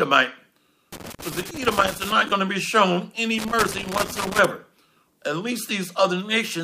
Edomite because the Edomites are not going to be shown any mercy whatsoever. At least these other nations